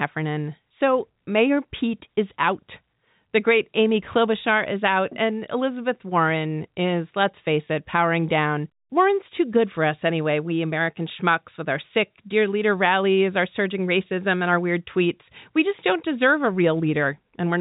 Heffernan. So, Mayor Pete is out. The great Amy Klobuchar is out, and Elizabeth Warren is, let's face it, powering down. Warren's too good for us anyway, we American schmucks, with our sick dear leader rallies, our surging racism, and our weird tweets. We just don't deserve a real leader, and we're